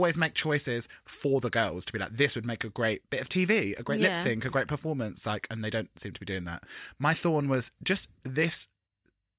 always make choices for the girls to be like, this would make a great bit of TV, a great yeah. lip sync, a great performance. Like, and they don't seem to be doing that. My thorn was just this.